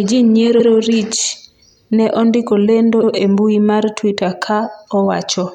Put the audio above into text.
ji nyiero Rich ne ondiko lendo e mbui mar twitter ka owacho: